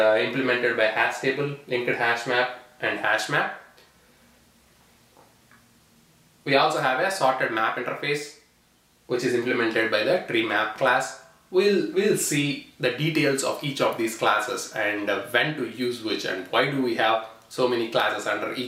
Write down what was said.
uh, implemented by hash table, linked hash map, and hash map. We also have a sorted map interface which is implemented by the tree map class. We'll, we'll see the details of each of these classes and uh, when to use which and why do we have so many classes under each